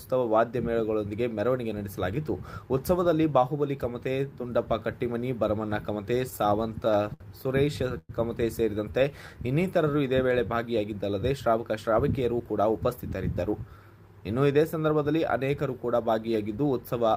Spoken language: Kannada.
ವಾದ್ಯ ಮೇಳಗಳೊಂದಿಗೆ ಮೆರವಣಿಗೆ ನಡೆಸಲಾಗಿತ್ತು ಉತ್ಸವದಲ್ಲಿ ಬಾಹುಬಲಿ ಕಮತೆ ತುಂಡಪ್ಪ ಕಟ್ಟಿಮನಿ ಭರಮಣ್ಣ ಕಮತೆ ಸಾವಂತ ಸುರೇಶ ಕಮತೆ ಸೇರಿದಂತೆ ಇನ್ನಿತರರು ಇದೇ ವೇಳೆ ಭಾಗಿಯಾಗಿದ್ದಲ್ಲದೆ ಶ್ರಾವಕ ಶ್ರಾವಕಿಯರು ಕೂಡ ಉಪಸ್ಥಿತರಿದ್ದರು ಇನ್ನು ಇದೇ ಸಂದರ್ಭದಲ್ಲಿ ಅನೇಕರು ಕೂಡ ಭಾಗಿಯಾಗಿದ್ದು ಉತ್ಸವ